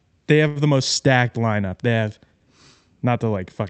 they have the most stacked lineup. They have not to like fucking